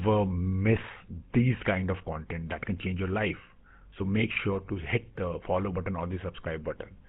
miss these kind of content that can change your life so make sure to hit the follow button or the subscribe button